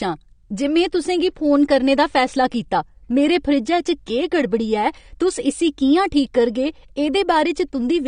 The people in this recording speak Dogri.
आं जे में तुसें गी फोन करने दा फैसला कीता, मेरे फ्रिज्जै च केह् गड़बड़ी ऐ ते तुस इस्सी कि'यां ठीक करगे, एह्दे बारे च तुं'दी